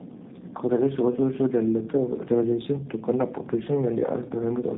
contractors should also show their letter of authorisation to conduct operations when asked by members of